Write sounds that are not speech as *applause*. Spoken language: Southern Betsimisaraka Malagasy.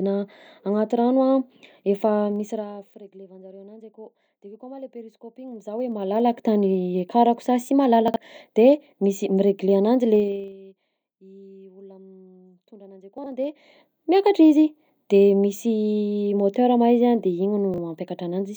agnaty rano a: efa misy raha fireglevan'jareo ananjy akao, de akeo koa ma le périscope igny mizaha hoe malalaka tany *hesitation* iakarako sa sy malalaka; de misy miregle ananjy le *hesitation* olona *hesitation* mitondra ananjy akao a de miakatra izy, de misy môtera ma izy a de igny no mampiakatra ananjy